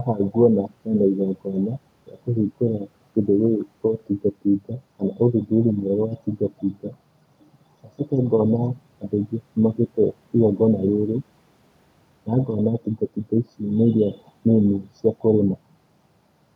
ngona hena igongona rĩa kũhingũra kĩndũ gĩgwĩtwo tingatinga kana ũhingũri mweru wa tingatinga, second ngona andũ aingĩ nĩmathiĩte igongona rĩrĩ, na ngona tingatinga ici nĩ iria ng'emu cia kũrĩma.